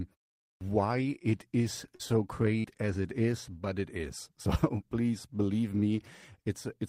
why it is so great as it is, but it is. So please believe me, it's a, it's